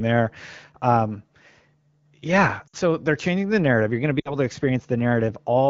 there. Um, yeah, so they're changing the narrative. You're going to be to experience the narrative